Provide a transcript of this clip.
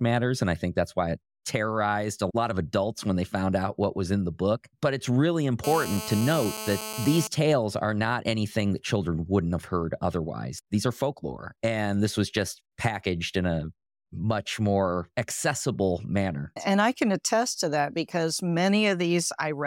matters. And I think that's why it terrorized a lot of adults when they found out what was in the book. But it's really important to note that these tales are not anything that children wouldn't have heard otherwise. These are folklore. And this was just packaged in a much more accessible manner. And I can attest to that because many of these I